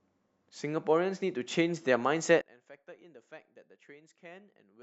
Singaporeans need to change their mindset and factor in the fact that the trains can and